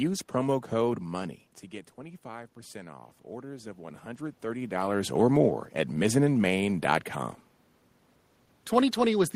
use promo code MONEY to get 25% off orders of $130 or more at mizzenandmain.com. 2020 was the